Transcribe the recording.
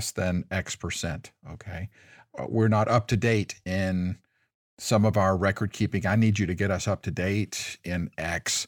than X percent. Okay. Uh, we're not up to date in some of our record keeping. I need you to get us up to date in X